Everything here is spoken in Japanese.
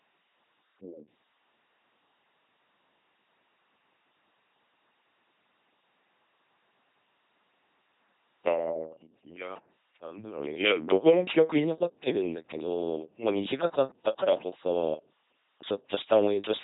そうああ、いや、なんだろうね。いや、どこも記憶に残ってるんだけど、まあ短かったからこそ、ちょっとした思い出とし